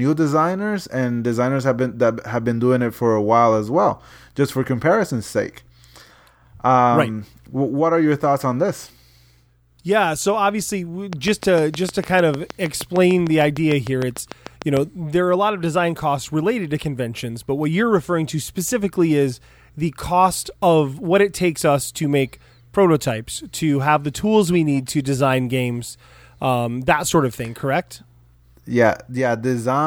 new designers and designers have been that have been doing it for a while as well, just for comparison's sake. Um, right. W- what are your thoughts on this? Yeah. So obviously, just to just to kind of explain the idea here, it's you know, there are a lot of design costs related to conventions, but what you're referring to specifically is the cost of what it takes us to make prototypes, to have the tools we need to design games, um, that sort of thing, correct? Yeah, yeah, design,